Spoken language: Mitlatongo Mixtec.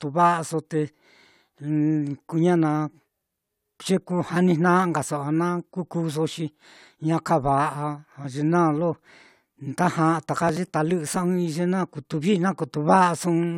va'aso te kuñana ye kujanijna'a nkaso a na kukuuso xi ña kava'a, ye naá lo nda ja'a ta ye talɨ'ɨso ɨ ye na kutu vii kutuu va'aso ɨ́ɨ́n